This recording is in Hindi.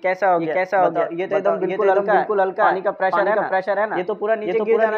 ये कैसा हो गया बताओ ये तो एकदम बिल्कुल हल्का है पानी का प्रेशर है ना ये तो पूरा